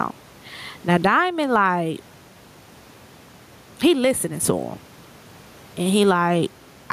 Now Diamond like he listening to him, and he like